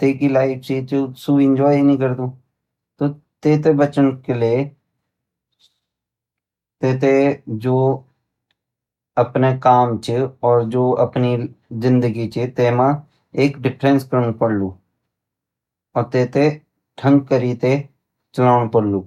तै की लाइफ छ सु इंजोय ही नी करदु तै थैं बचणु किले तै थैं जु अपणा काम छ और जु अपणी जिंदगी छ तै मा एक डिफ्रेंस करनु पडलु और तै थैं ढंग करी तैं चलोणु पडलु।